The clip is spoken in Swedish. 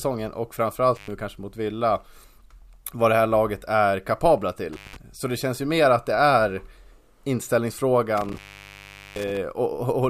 försäsongen och framförallt nu kanske mot Villa, vad det här laget är kapabla till. Så det känns ju mer att det är inställningsfrågan och, och